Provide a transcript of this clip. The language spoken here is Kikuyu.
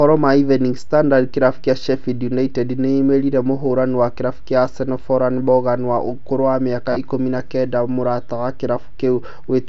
ma Evening standard, kĩrabu kĩa Sheffield United nĩĩmĩrĩire mũhũrani wa kĩrabu kĩa Arsenal Folarin Balogun wa ũkũrũ wa mĩaka ikũmi na kenda, mũrũtani wa kĩrabu kĩu gwĩtĩkĩra